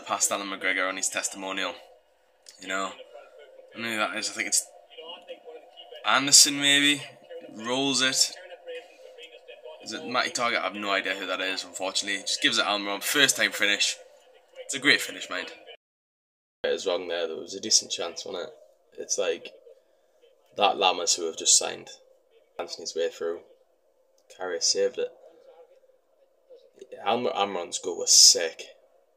it past Allan McGregor on his testimonial. You know, I mean that is. I think it's Anderson maybe rolls it. Is it Matty Targett? I have no idea who that is. Unfortunately, just gives it Almiron first time finish. It's a great finish, mind. It was wrong there. There was a decent chance, wasn't it? It's like that Lammers who have just signed. Anthony's way through. Karius saved it. Almiron's goal was sick.